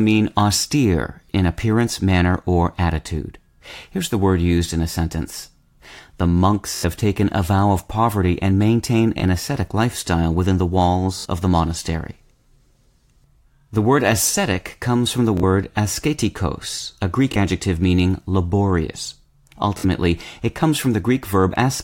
mean austere in appearance, manner, or attitude. Here's the word used in a sentence. The monks have taken a vow of poverty and maintain an ascetic lifestyle within the walls of the monastery. The word ascetic comes from the word asketikos, a Greek adjective meaning laborious. Ultimately, it comes from the Greek verb